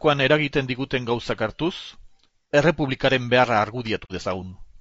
eragiten diguten gauzak hartuz, Errepublikaren beharra argudiatu dezagun.